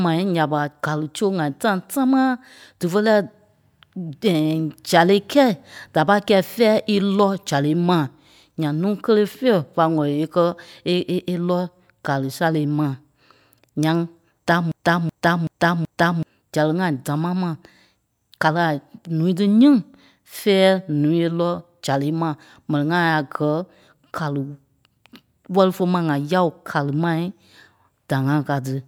mai ǹya ɓa, gàli zôo ŋai tãi támaa dífe zálei kɛ̂i da pâi kɛ́i fɛ̂ɛ í lɔ́ zálei ma. Ǹyaŋ núu kélee fîe va ŋ̀wɛ̂li é kɛ́- é- é- é- é lɔ́ gàli sálei ma. Ǹyaŋ da zále ŋai dámaa ma kàli a ǹúui tí nyìŋ, fɛ̂ɛ ǹúui é lɔ́ zálei ma. M̀ɛni ŋai a gɛ̂ kàli wɛ́li fé ma ŋa yâo kàli mai da ŋa ká tí.